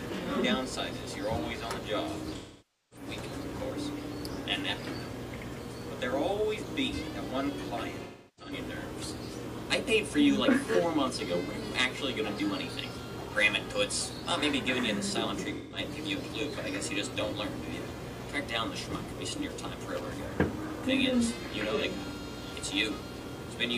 The downside is you're always on the job, weekends, of course, and after always be that one client your nerves. I paid for you like four months ago. Were you actually going to do anything? Graham and Toots, maybe giving you the silent treatment might give you a clue, but I guess you just don't learn, do you? Track down the schmuck, wasting your time forever Thing is, you know, like, it's you. It's been you